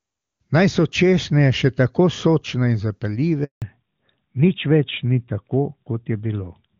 Naj so češnje še tako sočne in zapeljive, nič več ni tako, kot je bilo.